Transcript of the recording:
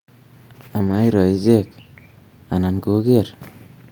Amairo ichek anan koger